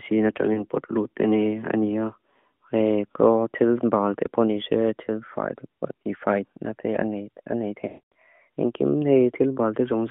misi na chungin pot lútsui na niya. Hei, kao til baal te poni se, til faida pot ti faida na te a'a nei, a'a nei te inkimne hei til baal te zungzung